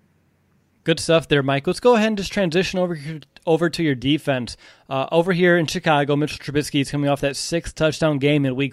Good stuff there, Mike. Let's go ahead and just transition over over to your defense. Uh, over here in Chicago, Mitchell Trubisky is coming off that sixth touchdown game in Week